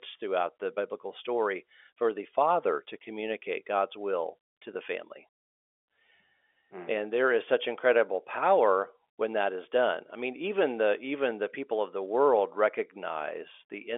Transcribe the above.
it's throughout the biblical story for the father to communicate God's will to the family. Mm. And there is such incredible power when that is done. I mean, even the even the people of the world recognize the